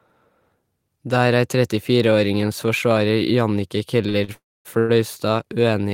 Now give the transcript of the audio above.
Der er 34-åringens forsvarer Jannicke Keller-Fløystad uenig